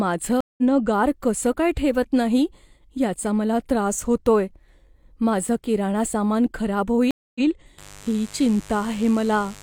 माझं अन्न गार कसं काय ठेवत नाही याचा मला त्रास होतोय माझं किराणा सामान खराब होईल ही चिंता आहे मला.